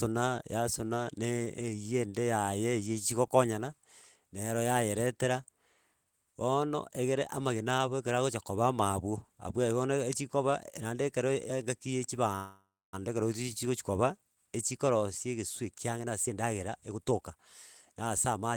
yasona yasona na ee eywo ende yaye eye chigokonyana, nero yayeretera. Bono egere amagena abo ekero agocha koba imabwo abwo eh bono echikoba naende ekero ya engaki yechibando ekero echigochi koba, echikorosia egesu eki ang'e na ase endagera egotoka, na ase amache